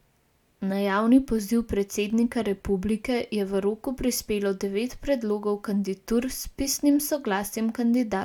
Na javni poziv predsednika republike je v roku prispelo devet predlogov kandidatur s pisnim soglasjem kandidatov.